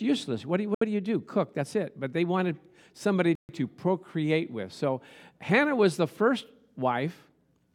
useless. What do you, what do you do? Cook. That's it. But they wanted somebody to procreate with. So Hannah was the first wife